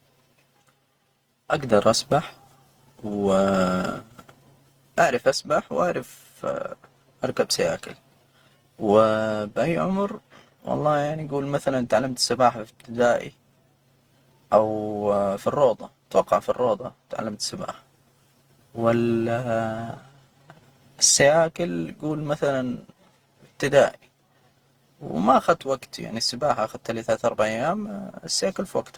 أجدر أسبح وأعرف أسبح، وأعرف، أركب سياكل. وبأي عمر؟ والله يعني جول مثلا تعلمت السباحة في إبتدائي. أو في الروضة، أتوقع في الروضة، تعلمت السباحة. وال السياكل جول مثلا ابتدائي، وما أخذت وجت يعني السباحة أخدت لى ثلاثة، أربعة أيام، السياكل في وجتها.